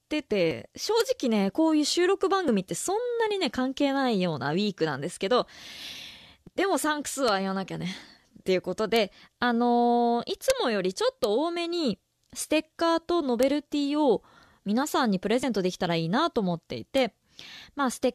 てて正直ねこういう収録番組ってそんなにね関係ないようなウィークなんですけどでもサンクスは言わなきゃねっていうことであのー、いつもよりちょっと多めにステッカーとノベルティを皆さんにプレゼントできたらいいなと思っていてまあステッ